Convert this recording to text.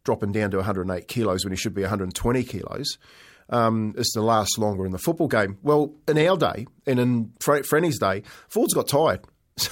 dropping down to 108 kilos when he should be 120 kilos um, is to last longer in the football game. Well, in our day and in Fre- day, Ford's got tired. So